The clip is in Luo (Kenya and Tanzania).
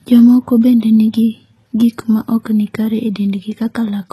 Jomoko bende nigi gik ma ok ni kare e dendgi kaka lak